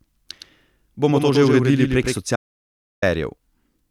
Bomo to že uredili prek socialnih transferjev.